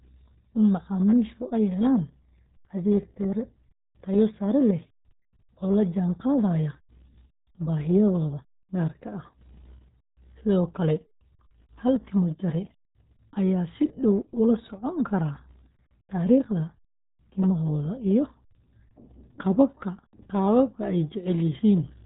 in macaamiishu ay helaan adeeg tayo sare leh oo la jaanqaadaya baahiyahooda gaarka ah. Sidoo kale, hal timo-jare ayaa si dhow ula socon kara taariikhda timahooda iyo qaababka ay jecel yihiin,